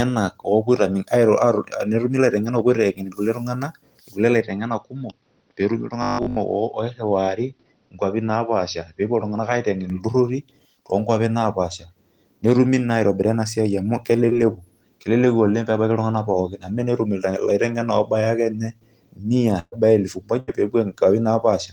opuo aitengen kulie tunganak kelie laitengenak kumok petum , petumi iltunganak kumok oiriwari nkwapi naapasha, pepuo iltunganak aitengen iltururi toonkwapi naapasha netumi naa aitobira enasiai amu keleleku , keleleku oleng peebaiki iltunganak amu enetum ilaitengenak obaya ake mia ama elfu moja pepuo aitengen iltunganak nkwapi naapasha